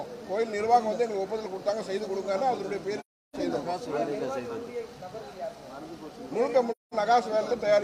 கோயில் நிர்வாகம் வந்து எங்களுக்கு ஒப்புதல் கொடுத்தாங்க செய்து கொடுங்க அதனுடைய பேருங்களாக செய்தோம் முழுக்க நகாஸ் வேலையில்